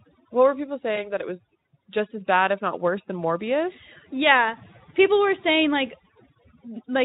what were people saying that it was just as bad, if not worse, than Morbius? Yeah, people were saying like, like